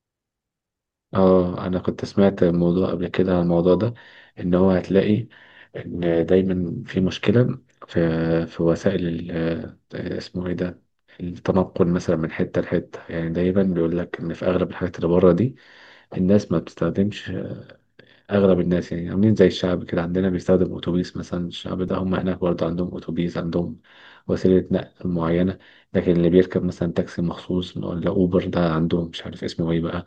اه انا كنت سمعت الموضوع قبل كده عن الموضوع ده ان هو هتلاقي ان دايما في مشكلة في في وسائل ال- آه، اسمه ايه ده التنقل مثلا من حتة لحتة يعني دايما بيقول لك ان في اغلب الحاجات اللي بره دي الناس ما بتستخدمش اغلب الناس يعني عاملين زي الشعب كده عندنا بيستخدم اتوبيس مثلا الشعب ده هم هناك برضه عندهم اتوبيس عندهم وسيله نقل معينه لكن اللي بيركب مثلا تاكسي مخصوص ولا اوبر ده عندهم مش عارف اسمه ايه بقى